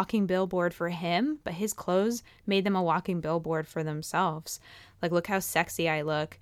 walking billboard for him, but his clothes made them a walking billboard for themselves. Like, look how sexy I look.